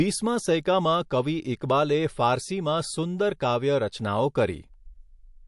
વીસમા સૈકામાં કવિ ઈકબાલે ફારસીમાં સુંદર કાવ્ય રચનાઓ કરી.